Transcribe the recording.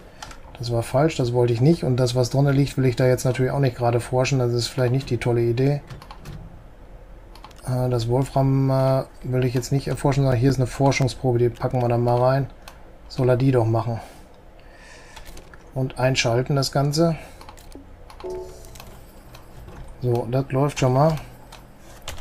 Das war falsch, das wollte ich nicht. Und das, was drunter liegt, will ich da jetzt natürlich auch nicht gerade forschen. Das ist vielleicht nicht die tolle Idee. Äh, das Wolfram äh, will ich jetzt nicht erforschen, sondern hier ist eine Forschungsprobe, die packen wir dann mal rein. Soll er die doch machen. Und einschalten das Ganze. So, das läuft schon mal.